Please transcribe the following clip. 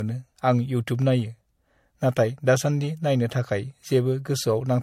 मोनो, आं इउटुब नायो। नाथाय दासानदि नायनो थाखाय जेबो गोसोआव